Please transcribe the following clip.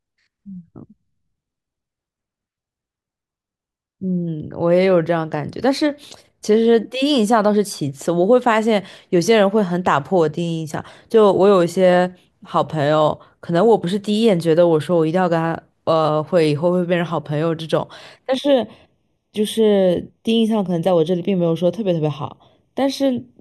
嗯，我也有这样感觉，但是其实第一印象倒是其次。我会发现有些人会很打破我第一印象，就我有一些好朋友，可能我不是第一眼觉得我说我一定要跟他，呃，会以后会变成好朋友这种，但是就是第一印象可能在我这里并没有说特别特别好，但是